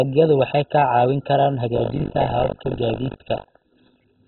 Dalagyadu waxay kaa caawin karaan hagaajinta hababka gaadiidka.